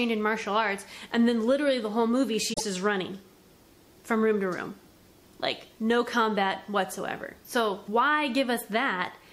in martial arts and then literally the whole movie she is running from room to room. Like no combat whatsoever. So why give us that